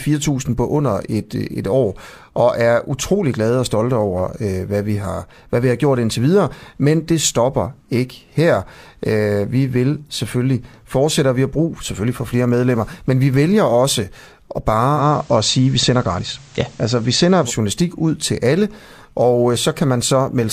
4.000 på under et, et år og er utrolig glade og stolte over, øh, hvad, vi har, hvad vi har gjort indtil videre. Men det stopper ikke her. Øh, vi vil selvfølgelig fortsætte, vi har brug selvfølgelig for flere medlemmer, men vi vælger også at bare at sige, at vi sender gratis. Ja. Altså, vi sender vores journalistik ud til alle, og øh, så kan man så melde